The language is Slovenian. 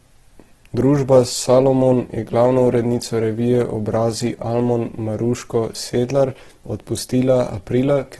Družba Salomon je glavno urednico revije Obrazi Almo Maruško Sedlar odpustila aprila,